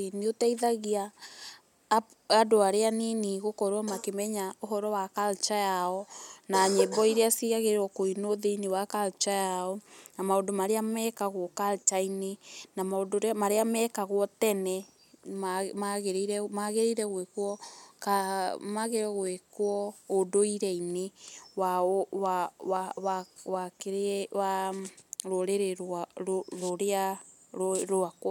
nĩũteithagia andũ arĩa aninĩ gũkorwo makĩmenya ũhoro wa culture yao na nyĩmbo ĩrĩa ciagĩrĩire kũinwo thĩinĩ wa culture yao na maũndũ marĩa mekagwo culture -inĩ na maũndũ marĩa mekagwo tene magĩrĩire nĩ gwĩkwo ũndũireinĩ wa rũrĩrĩ rwakwa.